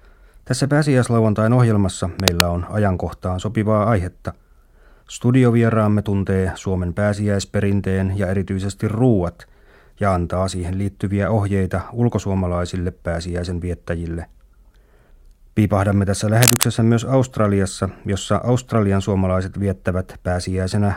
Tässä pääsiäislauantain ohjelmassa meillä on ajankohtaan sopivaa aihetta. Studiovieraamme tuntee Suomen pääsiäisperinteen ja erityisesti ruuat ja antaa siihen liittyviä ohjeita ulkosuomalaisille pääsiäisen viettäjille. Piipahdamme tässä lähetyksessä myös Australiassa, jossa Australian suomalaiset viettävät pääsiäisenä